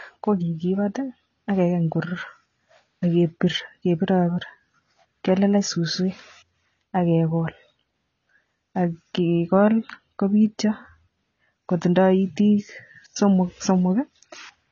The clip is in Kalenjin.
ko kikipat ak kekany korur ak kepir kepiropir kelelech suswek ak kekol ak kekol kopityo kotindoi itik somok somok